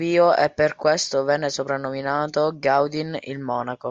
pio e per questo venne soprannominato "Gaudin il monaco".